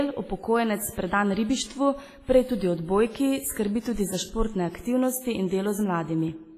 upokojenec predan ribištvu, prej tudi odbojki, skrbi tudi za športne aktivnosti in delo z mladimi.